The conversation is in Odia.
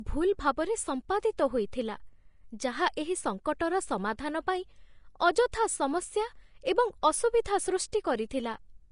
ଭୁଲ୍ ଭାବରେ ସମ୍ପାଦିତ ହୋଇଥିଲା, ଯାହା ଏହି ସଙ୍କଟର ସମାଧାନ ପାଇଁ ଅଯଥା ସମସ୍ୟା ଏବଂ ଅସୁବିଧା ସୃଷ୍ଟି କରିଥିଲା